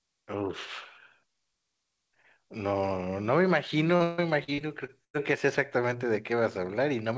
Uf. No, no me imagino, no me imagino. Creo, creo que sé exactamente de qué vas a hablar y no